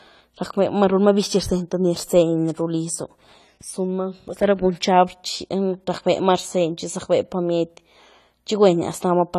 rak vema runyma viz chi r-seny th ni r-seny ru lizw, hasta ra buny xhab´ rak vema rzeny rak ve pa miethy, chi guenias na par